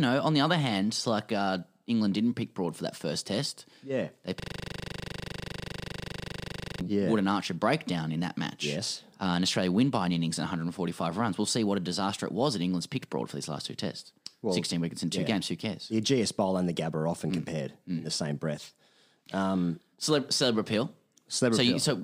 know, on the other hand, like uh, England didn't pick Broad for that first test. Yeah, they picked yeah. would an Archer breakdown in that match? Yes, uh, and Australia win by an innings and 145 runs. We'll see what a disaster it was that England's picked Broad for these last two tests. Well, 16 wickets in two yeah. games. Who cares? The Ageas Bowl and the Gabba are often mm. compared mm. in the same breath. Um, Celeb- Celeb appeal. so, appeal. You, so